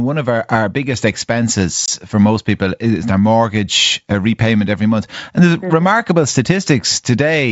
one of our, our biggest expenses for most people is their mortgage uh, repayment every month. And there's mm-hmm. remarkable statistics today